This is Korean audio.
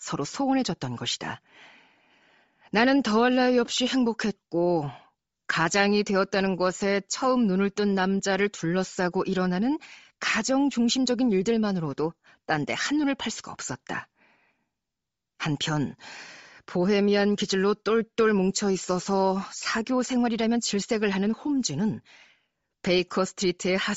서로 소원해졌던 것이다. 나는 더할 나위 없이 행복했고 가장이 되었다는 것에 처음 눈을 뜬 남자를 둘러싸고 일어나는 가정 중심적인 일들만으로도 딴데 한눈을 팔 수가 없었다. 한편 보헤미안 기질로 똘똘 뭉쳐 있어서 사교 생활이라면 질색을 하는 홈즈는 베이커 스트리트의